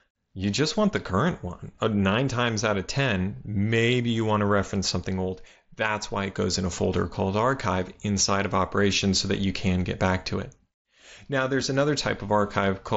you just want the current one. Uh, nine times out of 10, maybe you want to reference something old. That's why it goes in a folder called archive inside of operations so that you can get back to it. Now, there's another type of archive called